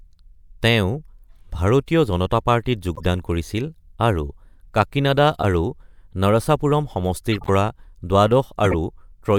তেওঁ ভাৰতীয় জনতা পাৰ্টীত যোগদান কৰিছিল আৰু কাকিনাডা আৰু নৰসাপুৰম সমষ্টিৰ পৰা দ্বাদশ আৰু